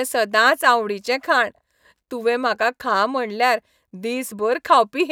सदांचआवडीचें खाण, तुंवें म्हाका खा म्हणल्यार, दिसभर खावपी